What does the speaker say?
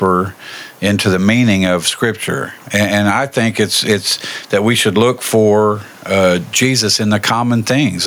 into the meaning of Scripture, and, and I think it's it's that we should look for uh, Jesus in the common things.